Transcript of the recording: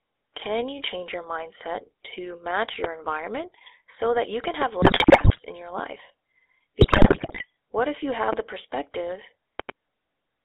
can you change your mindset to match your environment so that you can have less stress in your life? Because what if you have the perspective